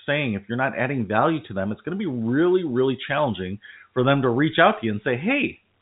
saying, if you're not adding value to them, it's going to be really, really challenging for them to reach out to you and say, Hey,